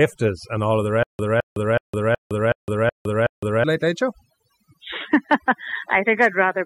IFTAs and all of the rest Late Late Show? I think I'd rather